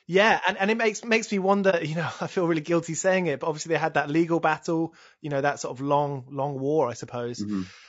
yeah, and, and it makes makes me wonder. You know, I feel really guilty saying it, but obviously they had that legal battle. You know, that sort of long long war, I suppose. Mm-hmm.